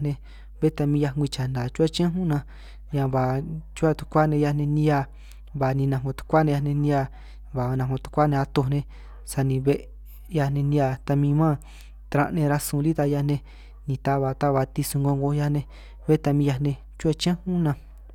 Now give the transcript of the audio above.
nej, bé ta min 'hiaj ngwii chana chuhua chiñánj únj na ñan ba chuhua tukua nej 'hiaj nej nihia, ba ninanj 'ngo tukuá nej 'hiaj nej nihia, ba ninanj 'ngo tukuá nej atoj nej, sani be' 'hiaj nej nihia ta mán taran' nej rasun lí ta 'hiaj nej, ni ta ba ta ba tisun 'ngo 'ngoj 'hiaj nej bé ta min 'hiaj nej chuhua chiñán únj nan.